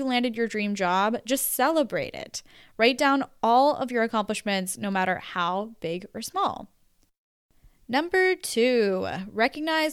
you landed your dream job, just celebrate it. Write down all of your accomplishments, no matter how big or small. Number two, recognize